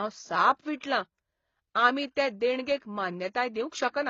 हांव साप विटलां ! आमी ते देणगेक मान्यताय दिवंक शकनात.